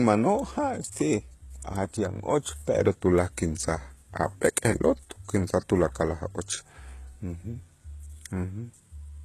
manoo' si jach yan och, pero tulaj kinsaj a' pek'ej lot' tukinsaj tulakal a' och.